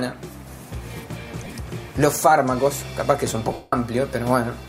los fármacos, capaz que es un poco amplio, pero bueno,